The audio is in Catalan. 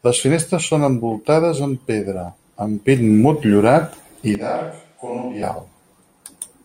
Les finestres són envoltades amb pedra, ampit motllurat i d’arc conopial.